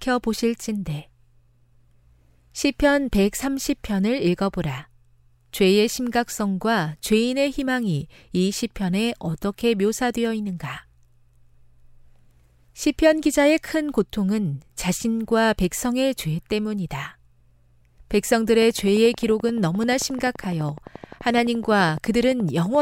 보실진데 시편 130편을 읽어보라. 죄의 심각성과 죄인의 희망이 이 시편에 어떻게 묘사되어 있는가? 시편 기자의 큰 고통은 자신과 백성의 죄 때문이다. 백성들의 죄의 기록은 너무나 심각하여 하나님과 그들은 영원히